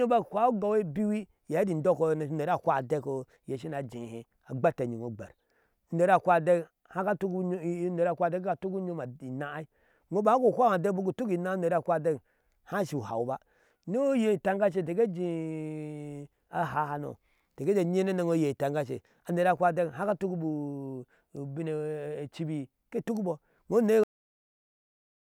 bik ashwaa ugoi ebin iyee ɛti indoke ashu unerahwaa adɛk oh iye shima jehe, agbetenyi iŋoougber uner ahwa adɛk kika atuk unyom enaa ai, iŋo bik haa ku hwaŋo adɛk iŋ bik utuk inaa imer ahwaa adek haa shu uhaw ba ni oyee e itengashe ke jee ihaahano, inte ke ejee ke nyi ni enɛŋ oyee eitɛnga she, aner ahwa adɛk haa ka atuki bɔ ubin e icibi? Ke tukibɔ iŋo oneke eiyo